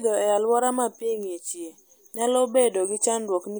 e alwora ma pi ng'ichie nyalo bedo gi chandruok